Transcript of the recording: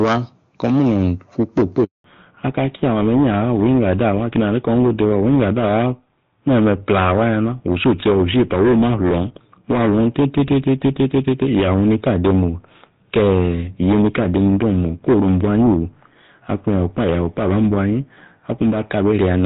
wa ko munong ku kpoyi kpoyi. Aka ki yawu ami winggo adawa keni hani ko winggo dewa meme pla. Awa yana wu isi otsi or isi yepa oma flo g. Wa flong tete tete tete yawu ni ka demo ke yeyi ni ka ade nende ong mo ko oru onubuayio. Akung yawu, yawu kpe babuanyi akung baka abi isri yana